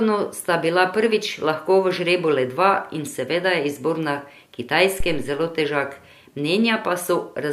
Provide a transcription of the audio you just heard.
sta bila prvič lahko v žrebu le dva in seveda je izbor na Kitajskem zelo težak, mnenja pa so